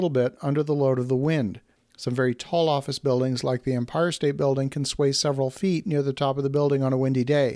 bit under the load of the wind. Some very tall office buildings, like the Empire State Building, can sway several feet near the top of the building on a windy day.